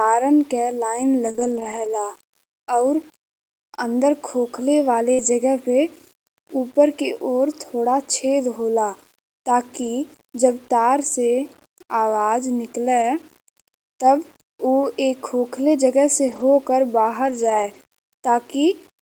तारन के लाइन लगल रहेला। और अंदर खोखला वाले जगह पर ऊपर के ओर थोड़ा छेद होला ताकि जब तार से आवाज निकले तब उ एह खोखले जगह से होके बाहर जाए ताकि